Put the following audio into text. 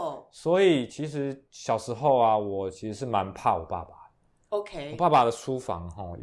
所以其实小时候啊，我其实是蛮怕我爸爸 OK，我爸爸的书房哈